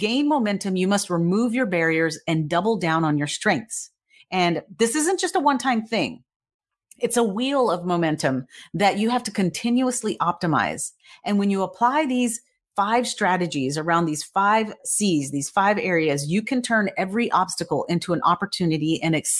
gain momentum, you must remove your barriers and double down on your strengths. And this isn't just a one time thing. It's a wheel of momentum that you have to continuously optimize. And when you apply these five strategies around these five C's, these five areas, you can turn every obstacle into an opportunity and